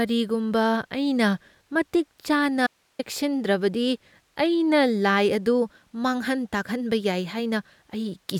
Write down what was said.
ꯀꯔꯤꯒꯨꯝꯕ ꯑꯩꯅ ꯃꯇꯤꯛ ꯆꯥꯅ ꯆꯦꯛꯁꯤꯟꯗ꯭ꯔꯕꯗꯤ ꯑꯩꯅ ꯂꯥꯏ ꯑꯗꯨ ꯃꯥꯡꯍꯟ ꯇꯥꯛꯍꯟꯕ ꯌꯥꯏ ꯍꯥꯏꯅ ꯑꯩ